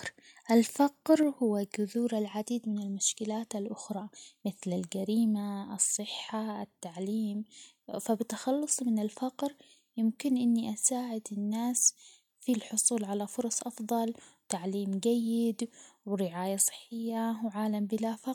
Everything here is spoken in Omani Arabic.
إنو الصين تعد وحدة من أكبراقتصادات العالم، وتعلم اللغة الصينية بيفتحلي أبواب كبيرة وكثيرة في مجالات الأعمال والثقافة بالإضافة إنو التعلم اللغة الصينية بيجعلني أفهم الأدب والتقاليد الصينية بشكل أفضل